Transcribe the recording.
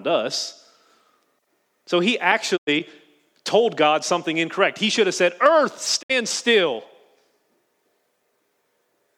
us. So he actually told God something incorrect. He should have said, Earth, stand still.